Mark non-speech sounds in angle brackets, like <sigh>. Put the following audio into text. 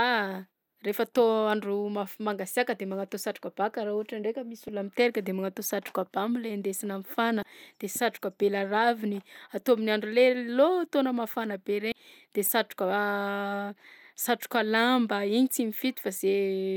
ba rehefa tao andro maf- mangasiaka de manatao satroka ba ka raha ohatra ndraika misy olona miteraka de magnatao satroka ba am'le andesina mifana, de satroka belaraviny atao amin'ny andro le lohataona mafana be regny satroka <hesitation> satroka lamba igny tsy mifidy fa zay